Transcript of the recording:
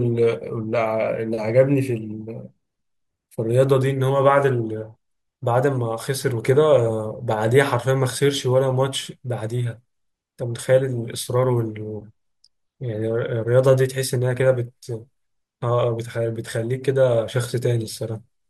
اللي اللي ع- اللي عجبني في فالرياضة دي إن هو بعد ال... بعد ما خسر وكده آه، بعديها حرفيا ما خسرش ولا ماتش بعديها أنت متخيل الإصرار وال يعني الرياضة دي تحس إنها كده بت آه بتخ... بتخليك كده شخص تاني الصراحة